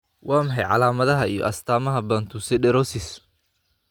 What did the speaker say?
Waa maxay calaamadaha iyo calaamadaha Bantu siderosis?